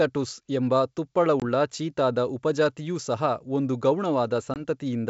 guttatus ಎಂಬ ತುಪ್ಪಳವುಳ್ಳ ಚೀತಾದ ಉಪಜಾತಿಯೂ ಸಹ ಒಂದು ಗೌಣವಾದ ಸಂತತಿಯಿಂದಾಗಿ